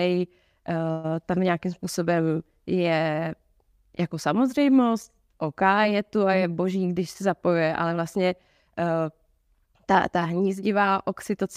eh, tam nějakým způsobem je jako samozřejmost, OK, je tu a je boží, když se zapojuje, ale vlastně ta, ta hnízdivá oxytocinová